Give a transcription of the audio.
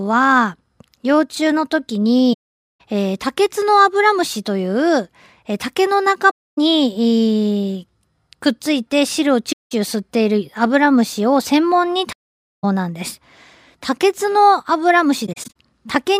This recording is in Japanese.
は幼虫の時に、えー、竹津のアブラムシという、えー、竹の仲に、くっついて汁をチチュー吸っているアブラムシを専門に食うなんです。竹津のアブラムシです。竹